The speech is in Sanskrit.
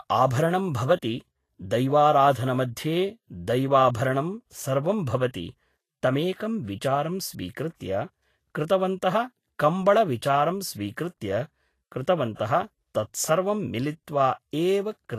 आभरणं भवति दैवाराधनमध्ये दैवाभरणं सर्वं भवति तमेकं विचारं स्वीकृत्य कृतवन्तः कम्बळविचारं स्वीकृत्य कृतवन्तः तत्सर्वं मिलित्त्वा एव